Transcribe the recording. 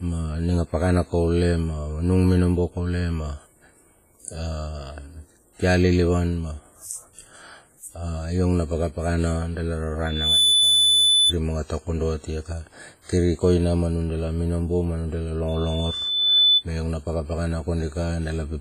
ning apakana kaule ma nung minombo kaule ma a a atialilivan ma a yong na pakapakana dala reran nangandika ilar kiri manga takodo atue ka, kiri koina ma nundala minombo ma nundala longolongor, me yong na pakapakana kondika dala